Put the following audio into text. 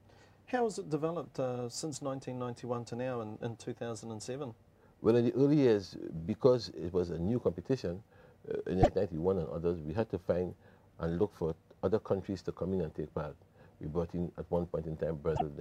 How has it developed uh, since 1991 to now in, in 2007? Well, in the early years, because it was a new competition, uh, in 1991 and others, we had to find and look for other countries to come in and take part. We brought in, at one point in time, Brazil,